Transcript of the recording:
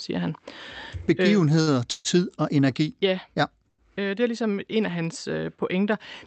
siger han. Begivenheder, øh, tid og energi. Ja. ja. Øh, det er ligesom en af hans øh, pointer.